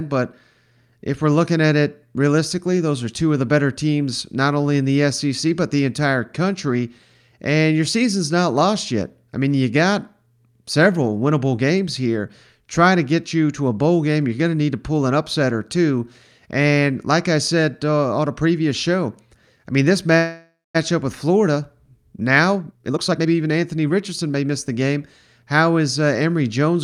but if we're looking at it realistically, those are two of the better teams, not only in the SEC but the entire country. And your season's not lost yet. I mean, you got several winnable games here. Trying to get you to a bowl game. You're going to need to pull an upset or two. And like I said uh, on a previous show, I mean, this matchup with Florida now it looks like maybe even Anthony Richardson may miss the game. How is uh, Emory Jones